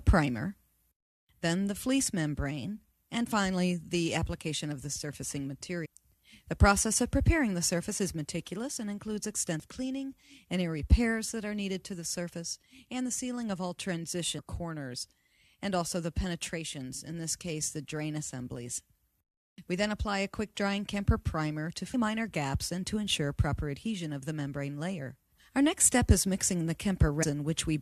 primer, then the fleece membrane, and finally, the application of the surfacing material. The process of preparing the surface is meticulous and includes extensive cleaning, any repairs that are needed to the surface, and the sealing of all transitions corners, and also the penetrations, in this case, the drain assemblies. We then apply a quick drying Kemper primer to fill minor gaps and to ensure proper adhesion of the membrane layer. Our next step is mixing the Kemper resin, which we